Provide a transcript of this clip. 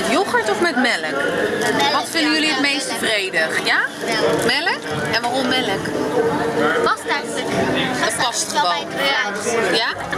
yoghurt of met melk? Wat vinden jullie het meest vredig? Ja? Melk. En waarom melk? Past eigenlijk. Dat past gewoon. Ja?